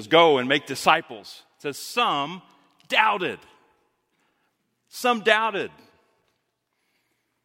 Go and make disciples, it says, Some doubted. Some doubted.